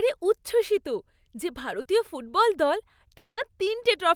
উচ্ছ্বসিত যে ভারতীয় ফুটবল দল তিনটে ট্রফি